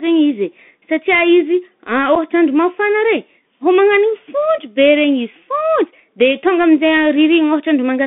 zaigny izy e, satrià izy ôhatr’andro mafagna re homagnanigny fôntry be regny izy, fôndry.De tônga amje ariva igny ôhatr’andro